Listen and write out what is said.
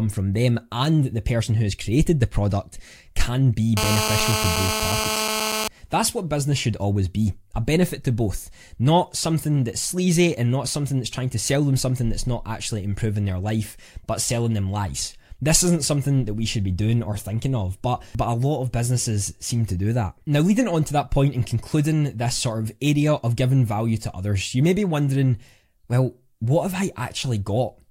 from them and the person who is created the product can be beneficial to both parties. That's what business should always be a benefit to both, not something that's sleazy and not something that's trying to sell them something that's not actually improving their life, but selling them lies. This isn't something that we should be doing or thinking of, but but a lot of businesses seem to do that. Now, leading on to that point and concluding this sort of area of giving value to others, you may be wondering, well, what have I actually got?